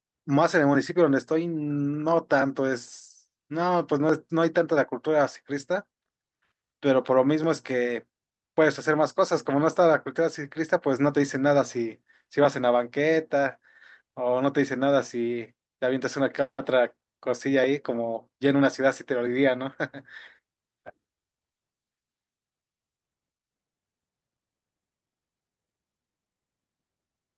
más en el municipio donde estoy, no tanto es, no, pues no, es- no hay tanta la cultura ciclista. pero por lo mismo es que puedes hacer más cosas. Como no está la cultura ciclista, pues no te dicen nada si, si vas en la banqueta o no te dicen nada si te avientas una que otra cosilla ahí, como ya en una ciudad sí te lo diría, ¿no?